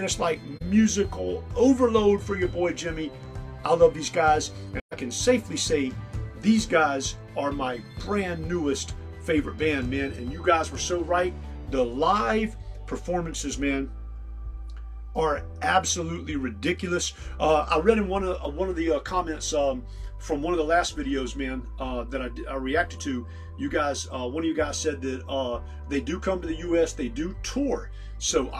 it's like musical overload for your boy Jimmy. I love these guys, and can safely say these guys are my brand newest favorite band, man. And you guys were so right. The live performances, man, are absolutely ridiculous. Uh, I read in one of one of the uh, comments um, from one of the last videos, man, uh, that I, I, reacted to. You guys, uh, one of you guys said that uh, they do come to the U.S. They do tour, so I